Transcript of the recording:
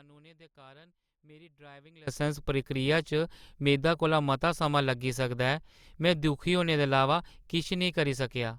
Licence प्रक्रिया च मेदा कोला मता समां लग्गी सकदा ऐ, में दुखी होने दे अलावा किश नेईं करी सकेआ।